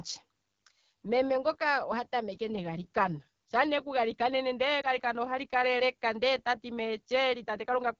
meme ngoka oha tameke negalikano nde shampa eku galikanene nde egalikano ohali kala eleka ndee tati meetsheeli, tate kalunga